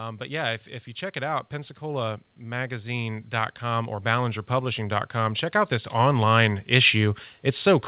Um, but yeah, if, if you check it out, PensacolaMagazine.com or BallingerPublishing.com, check out this online issue. It's so cool.